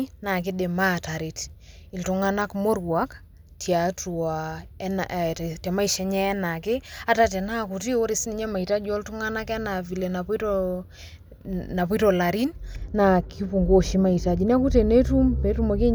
naa kiidim ataaret iltunganak moruak tiatua ene temaisha enye enaake ata tenaa kutik, wore sinye maitaji oltunganak enaa vile enepoito ehm napoito, napoito ilarin, naa ki pungua oshi maitaji. Neeku tenaa itum peetumoki